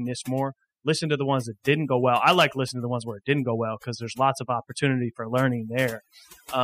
this more. Listen to the ones that didn't go well. I like listening to the ones where it didn't go well because there's lots of opportunity for learning there.